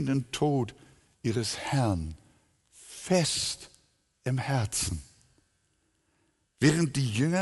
Tod ihres Herrn fest im Herzen, während die Jünger